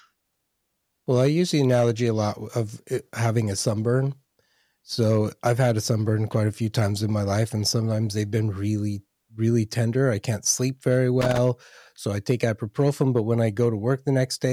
Well, I use the analogy a lot of having a sunburn. So I've had a sunburn quite a few times in my life, and sometimes they've been really really tender. I can't sleep very well. So I take ibuprofen, but when I go to work the next day,